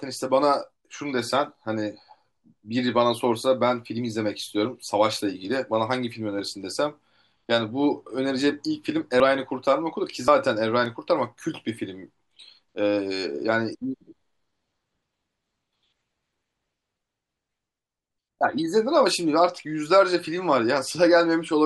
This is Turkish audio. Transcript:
işte bana şunu desen hani biri bana sorsa ben film izlemek istiyorum savaşla ilgili. Bana hangi film önerirsin desem. Yani bu önereceğim ilk film Er Ryan'ı Kurtarmak olur ki zaten Er Ryan'ı Kurtarmak kült bir film. Ee, yani Ya izledin ama şimdi artık yüzlerce film var ya sıra gelmemiş